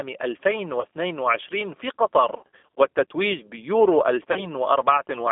2022 في قطر والتتويج بيورو 2024